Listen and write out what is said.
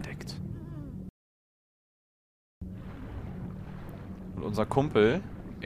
entdeckt. Und unser Kumpel,